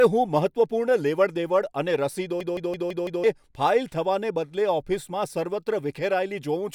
હું મહત્ત્વપૂર્ણ લેવડ દેવડ અને રસીદોને ફાઈલ થવાને બદલે ઓફિસમાં સર્વત્ર વિખેરાયેલી જોઉં